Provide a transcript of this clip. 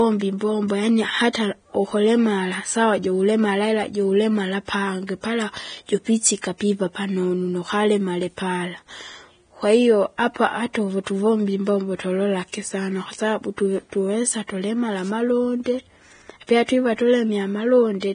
imbombo yaani hata ukolemala sawa julemara ila julemara pange pale jupisika piva panunu nukalimale pala. Kwahiyo apoa ata uvu tuvomba imbombo tulola kisano kwasabu tuve- tuwesa tulimara amalundi, pia twiva tulemie amalundi